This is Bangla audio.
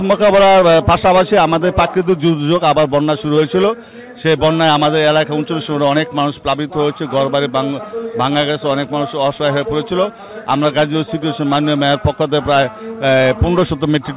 মোকাবেলার পাশাপাশি আমাদের প্রাকৃতিক দুর্যোগ আবার বন্যা শুরু হয়েছিল সেই বন্যায় আমাদের এলাকা উঞ্চল উনচল্লিশ অনেক মানুষ প্লাবিত হয়েছে ঘর বাড়ি ভাঙা গেছে অনেক মানুষ অসহায় হয়ে পড়েছিল আমরা গাজীপুর সিটি মাননীয় মেয়র পক্ষ থেকে প্রায় পনেরো শত মেট্রিক